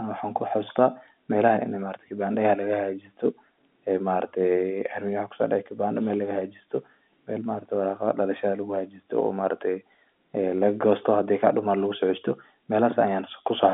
waxan kahasusta melaha maragte kibandaya laga hagajisto oo mel maaragtaye warqadaha dalashada lagu gosto oo haday kaduman laga hagajisto melahas ayan kuso